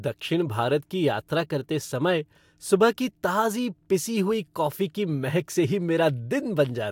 दक्षिण भारत की यात्रा करते समय सुबह की ताज़ी पिसी हुई कॉफ़ी की महक से ही मेरा दिन बन जाता